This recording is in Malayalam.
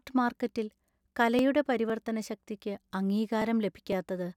ആര്‍ട്ട്‌ മാര്‍ക്കറ്റില്‍ കലയുടെ പരിവർത്തന ശക്തിക്ക് അംഗീകാരം ലഭിക്കാത്തത്